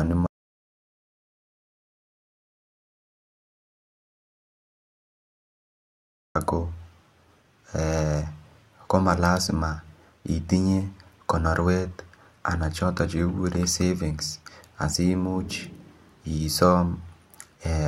imoche sacco ko ko Ma Iazima itinye konorwet anan choton Che kikuren savings asi Imuch isom